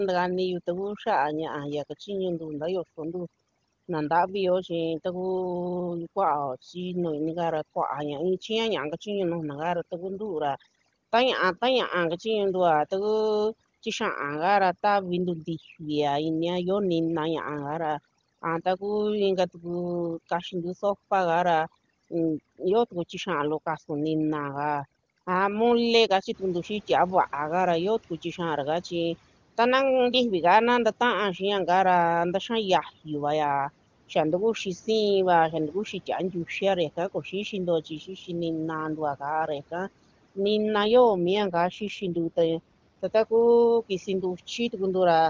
takaniyu taku xia'a ñaa ya kachintu ntaa yosontu naa ntavi yoo chi takuu kuao chi nuju ini kara kuaya i'i chiia ña'a kachiñu nujuna kaara takuntuu ra ta ña'a, ta ña'a kachiñutua takuu tixia kaa tavintu ntifia inia yoo nina ñiaa kara a taku katuku kaxintu sopaka ra un- yio tuku tixia loo kasu ninaa kaa aja mole kachi tukuntu xi'i tia'a vuaaka ra yio tuku tixia'ara ka chi tana n tifika na tata'a xia kaa taxiaa yiayu vaya xia takuxi siiva, xia tatuxi tia'a ntuxia yaka koo xixintua chi, xixi ninantua kara xiaka, nina yoo miaka xixintu taya takuu kisi ntuchi tukuntun ra